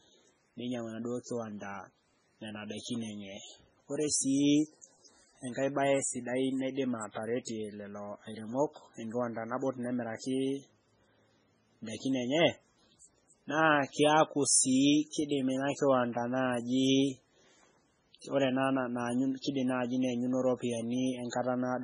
, ninyang'u enaduo enkiwanda nena daikin enye ore sii engae baye sidai naidim ataretie lelo airemok tenkiwanta nabo tenemiraki idaikin enye naa kiaku sii kidim ina kiwanta kidim naaji nee nyino iropiyiani enkata naado